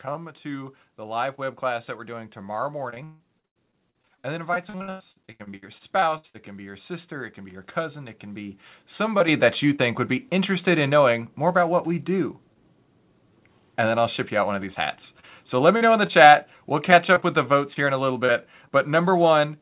Come to the live web class that we're doing tomorrow morning and then invite someone else. It can be your spouse, it can be your sister, it can be your cousin, it can be somebody that you think would be interested in knowing more about what we do. And then I'll ship you out one of these hats. So let me know in the chat. We'll catch up with the votes here in a little bit. But number one,